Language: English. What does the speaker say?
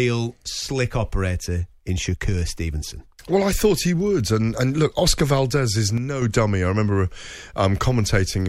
real slick operator in Shakur Stevenson? Well, I thought he would, and and look, Oscar Valdez is no dummy. I remember um, commentating